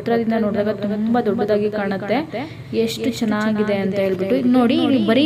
but ಹತ್ತಿರದಿಂದ ನೋಡಿದಾಗ ತುಂಬ ದೊಡ್ಡದಾಗಿ ಕಾಣುತ್ತೆ ಎಷ್ಟು ಚೆನ್ನಾಗಿದೆ ಅಂತ ಹೇಳಿಬಿಟ್ಟು ಇದು ನೋಡಿ ಇಲ್ಲಿ